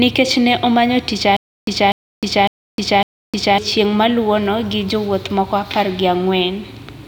Nikech ne omanyo tich odiechieng` maluwono gi jowuoth moko apar gi ang`wen.